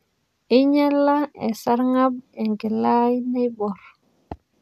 Einyala esarng'ab enkila ai naiborr.